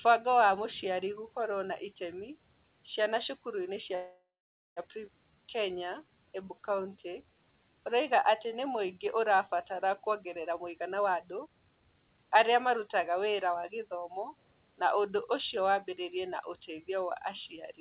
Mũbango wa Mũciari Gũkorũo na itemi Ciana Cukuru-inĩ cia Primary Kenya (Embu County) ũroiga atĩ mũingĩ nĩ ũrabatara kũongerera mũigana wa andũ arĩa marutaga wĩra wa gĩthomo na ũndũ ũcio wambĩrĩria na ũteithio wa aciari.